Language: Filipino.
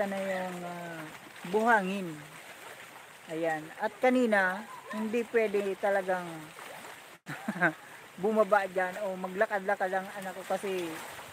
na yung uh, buhangin. Ayan. At kanina, hindi pwede talagang bumaba dyan o maglakad-lakad ang anak ko kasi